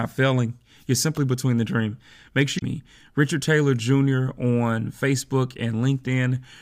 not failing. You're simply between the dream. Make sure me. Richard Taylor Jr. on Facebook and LinkedIn.